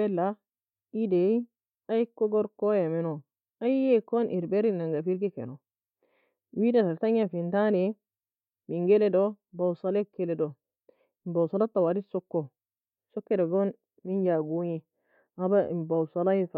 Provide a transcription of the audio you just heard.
meno menga markei keno sarkey markata meno. En sarkey darie malie erki la en godo ka wanda wanda soka joo a gangie keno wida en nabaie ya meny arbaire dango kanie ademri taka hussan fa behdelina, wida enga nafira dagkeno shungir kon deagid ta kon keno wida ter hedo tone shungir ka ekir